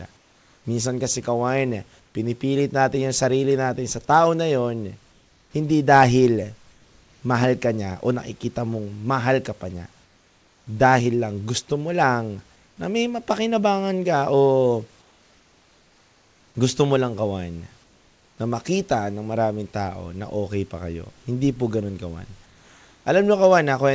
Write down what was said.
Minsan kasi kawan, eh. pinipilit natin yung sarili natin sa tao na yon, hindi dahil mahal ka niya o nakikita mong mahal ka pa niya. Dahil lang gusto mo lang na may mapakinabangan ka o gusto mo lang kawan na makita ng maraming tao na okay pa kayo. Hindi po ganun kawan. Alam nyo kawan, na ah,